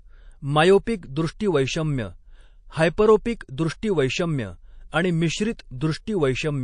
Myopic दृष्टिवैषम्य, hyperopic दृष्टिवैषम्य आणि मिश्रित दृष्टिवैषम्य.